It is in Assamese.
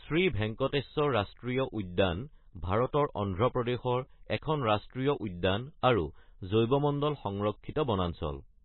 শ্ৰী ভেংকটেশ্বৰ ৰাষ্ট্ৰীয় উদ্যান ভাৰতৰ অন্ধ্ৰ প্ৰদেশৰ এখন ৰাষ্ট্ৰীয় উদ্যান আৰু জৈৱমণ্ডল সংৰক্ষিত বনাঞ্চল।